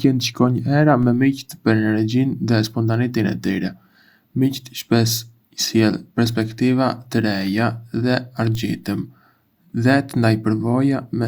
pëlqen të shkónj hera me miqtë për energjinë dhe spontaneitetin e tyre. Miqtë shpesh sjellin perspektiva të reja dhe argëtim, dhe të ndaj përvoja me